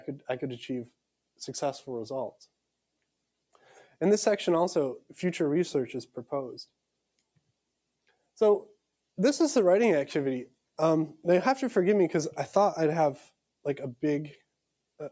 could, I could achieve successful results. In this section, also, future research is proposed. So, this is the writing activity. Um, now you have to forgive me because I thought I'd have like a big, a,